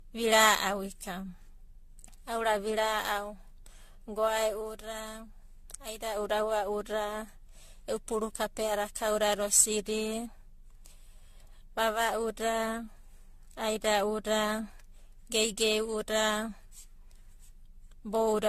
vira'au ikava. Aurava vi ra'au goae'uda, aidauda aua'uda, e'u puru kapeada kaudadai